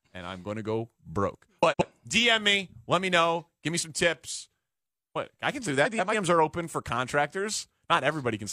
and I'm going to go broke. But DM me, let me know, give me some tips. What I can do that. My DMs are open for contractors. Not everybody can